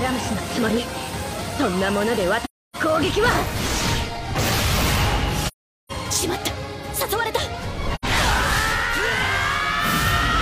ラムシのつもりそんなもので私攻撃はしまった誘われた